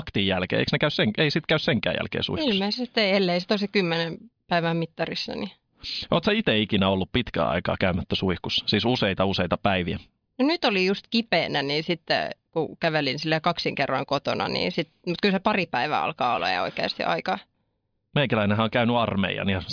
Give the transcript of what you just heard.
aktiin jälkeen, eikö ne käy sen, ei sitten käy senkään jälkeen suihkussa? Ilmeisesti, ellei se tosi kymmenen päivän mittarissa. Niin. Oletko itse ikinä ollut pitkää aikaa käymättä suihkussa? Siis useita, useita päiviä? No nyt oli just kipeänä, niin sitten kun kävelin sille kaksin kerroin kotona, niin sit, mutta kyllä se pari päivää alkaa olla ja oikeasti aika. Meikäläinenhän on käynyt armeijan ja